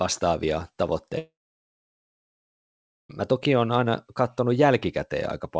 vastaavia tavoitteita mä toki on aina katsonut jälkikäteen aika